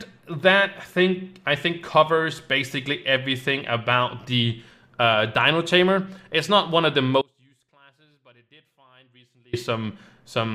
that thing I think covers basically everything about the uh, Dino Tamer. It's not one of the most some some